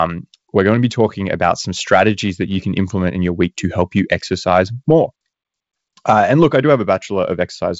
Um, we're going to be talking about some strategies that you can implement in your week to help you exercise more. Uh, and look, I do have a bachelor of exercise